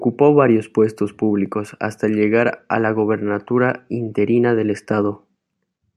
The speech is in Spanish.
Ocupó varios puestos públicos, hasta llegar a la gubernatura interina del estado.